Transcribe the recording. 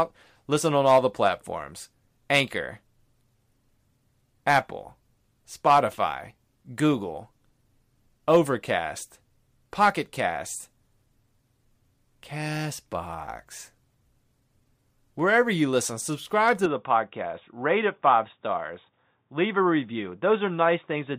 Listen on all the platforms. Anchor, Apple, Spotify, Google, Overcast, Pocket Cast, Castbox. Wherever you listen, subscribe to the podcast, rate it five stars, leave a review. Those are nice things to